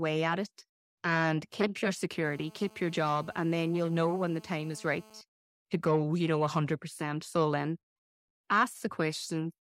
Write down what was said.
away at it, and keep your security, keep your job, and then you'll know when the time is right to go. You know, hundred percent full in ask the question,